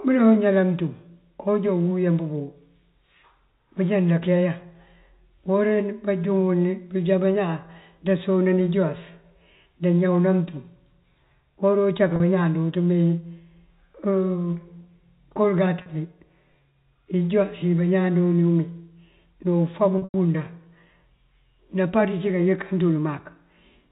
wí ajoo uñalan mëntum. Uwuyan pëmpumb bëjá ndankeyan uwora uwí panjúŋu wí nënjá bañaan ndasonan injúwas nëñawëna mëntum. Uwora uncak bañaan jooţ mee kolëgatën dí injúwas imbañaan doonu mee ní ufab pëwundu. Nampaţ cí kayëkan ţul mak,